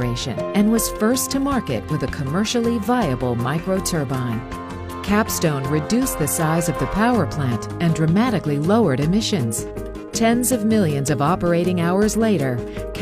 generation and was first to market with a commercially viable microturbine. Capstone reduced the size of the power plant and dramatically lowered emissions. Tens of millions of operating hours later,